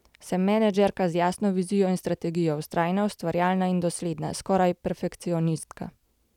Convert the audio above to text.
Sem menedžerka z jasno vizijo in strategijo, vztrajna, ustvarjalna in dosledna, skoraj perfekcionistka.